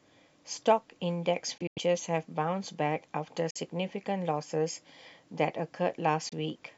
stock index futures have bounced back after significant losses that occurred last week